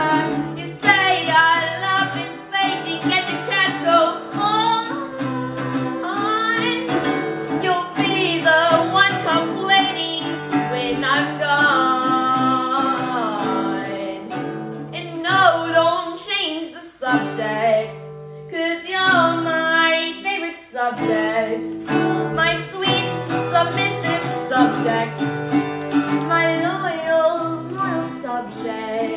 right.